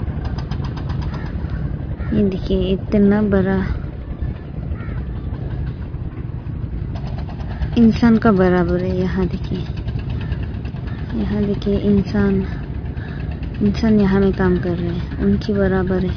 ये देखिए इतना बड़ा इंसान का बराबर है यहाँ देखिए यहाँ देखिए इंसान इंसान यहाँ में काम कर रहे हैं उनकी बराबर है